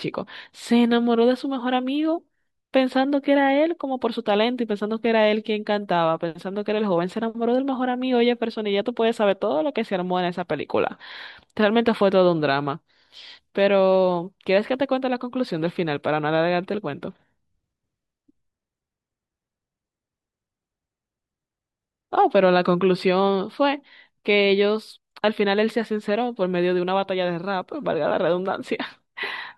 chico, se enamoró de su mejor amigo pensando que era él como por su talento y pensando que era él quien cantaba, pensando que era el joven, se enamoró del mejor amigo, oye, persona, y ya tú puedes saber todo lo que se armó en esa película. Realmente fue todo un drama. Pero, ¿quieres que te cuente la conclusión del final para no alargarte el cuento? Oh, pero la conclusión fue que ellos, al final él se sinceró por medio de una batalla de rap, valga la redundancia.